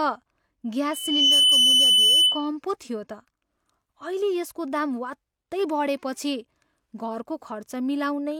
त ग्यास सिलिन्डरको मूल्य धेरै कम पो थियो त। अहिले यसको दाम ह्वात्तै बढेपछि घरको खर्च मिलाउनै